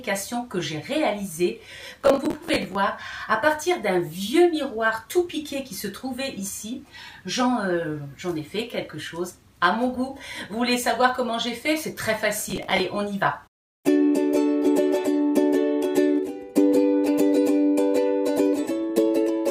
fabrication que j'ai réalisée, comme vous pouvez le voir, à partir d'un vieux miroir tout piqué qui se trouvait ici. J'en euh, ai fait quelque chose à mon goût. Vous voulez savoir comment j'ai fait C'est très facile, allez on y va